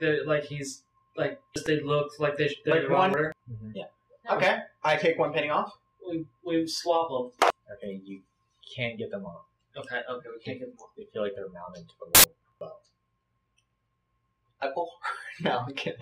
the like he's like they look like they they're in the wrong one- Mhm. Okay, I take one painting off. We we swap them. Okay, you can't get them off. Okay, okay, we can't get them off. They feel like they're mounted to the wall well. I pull hard. no, I'm kidding.